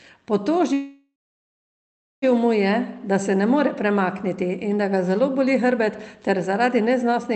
Potožil mu je, da se ne more premakniti in da ga zelo boli hrbet, ter zaradi neznosnih